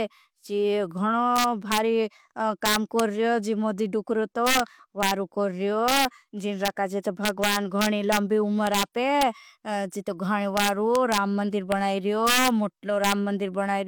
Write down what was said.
जी घणो भारी काम कर रहे जी मुद्धी डुकरो तो वारू कर रहे यो जी। राका जी तो भगवान घणी लंबी उमर आपे जी तो घणी वारू राम मंदीर। बनाय रहे मुटलो राम मंदिर बनायरियो